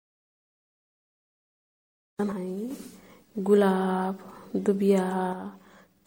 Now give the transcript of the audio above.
ऐसन हैं। गुलाब, दुबिया,